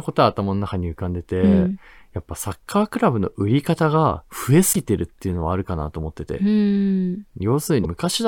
ことは頭の中に浮かんでて、うん、やっぱサッカークラブの売り方が増えすぎてるっていうのはあるかなと思ってて。要する昔だ